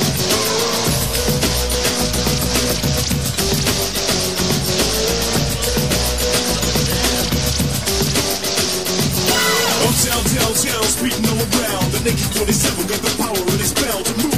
snake 27, got the power and it's bound to move